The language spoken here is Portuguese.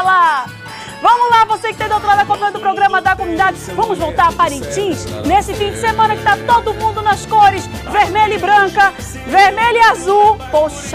lá! Vamos lá, você que está do outro lado acompanhando o programa da comunidade. Vamos voltar a Parintins nesse fim de semana que está todo mundo nas cores vermelha e branca, vermelho e azul. Poxa